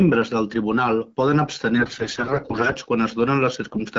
membres del tribunal poden abstenir-se i ser recusats quan es donen les circumstàncies